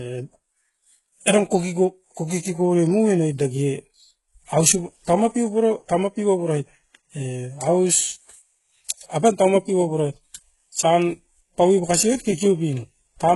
e eran kokiko, kokikiko nimuin ai takie, aisu tamapi poro, tamapi waburait. E aus apan taumapi waburoit osan paui bakasiot kekeoubin,